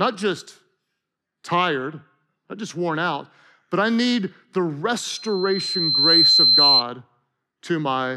Not just tired, not just worn out, but I need the restoration grace of God to my